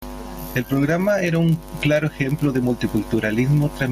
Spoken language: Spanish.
El programa era un claro ejemplo de multiculturalismo